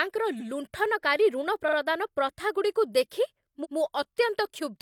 ବ୍ୟାଙ୍କର ଲୁଣ୍ଠନକାରୀ ଋଣ ପ୍ରଦାନ ପ୍ରଥାଗୁଡ଼ିକୁ ଦେଖି ମୁଁ ଅତ୍ୟନ୍ତ କ୍ଷୁବ୍ଧ।